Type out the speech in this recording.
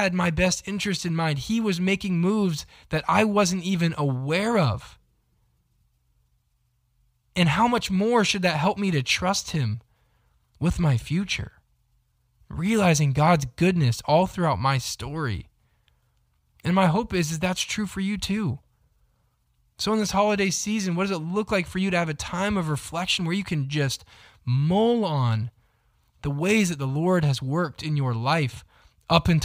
my best interest in mind. He was making moves that I wasn't even aware of. And how much more should that help me to trust Him with my future? Realizing God's goodness all throughout my story. And my hope is, is that's true for you too. So, in this holiday season, what does it look like for you to have a time of reflection where you can just mull on the ways that the Lord has worked in your life up until